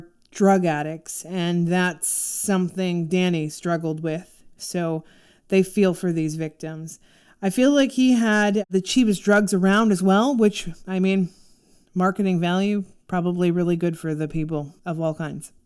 drug addicts, and that's something Danny struggled with. So they feel for these victims. I feel like he had the cheapest drugs around as well, which, I mean, marketing value, probably really good for the people of all kinds.